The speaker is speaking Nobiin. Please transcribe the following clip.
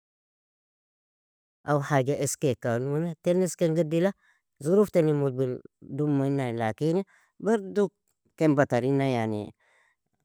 aw motarka kumuni aw haja eskeaka, ten esken gedila, zurof teni mujbil dumina lakini bardu ken batarina yani